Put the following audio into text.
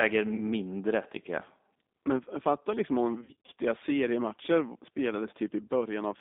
väger mindre tycker jag. Men fatta liksom om viktiga seriematcher spelades typ i början av